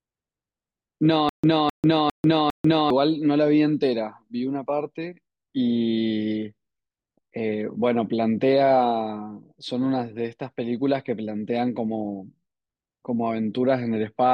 No, igual no la vi entera, vi una parte y Eh, bueno, plantea, son unas de estas películas que plantean como, como aventuras en el espacio,